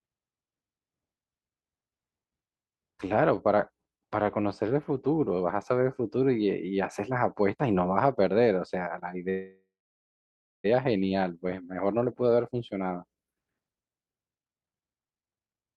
Claro, para, para conocer el futuro, vas a saber el futuro y, y haces las apuestas y no vas a perder. O sea, la idea es genial, pues mejor no le pudo haber funcionado.